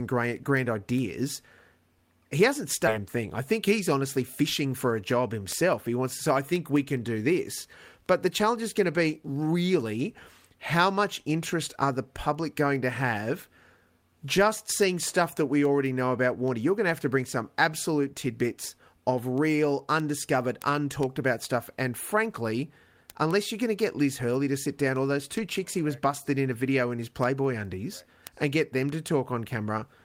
and grand, grand ideas. He hasn't started thing. I think he's honestly fishing for a job himself. He wants, to, so I think we can do this. But the challenge is going to be really how much interest are the public going to have just seeing stuff that we already know about Warner? You're going to have to bring some absolute tidbits of real, undiscovered, untalked about stuff. And frankly, unless you're going to get Liz Hurley to sit down or those two chicks he was busted in a video in his Playboy undies and get them to talk on camera,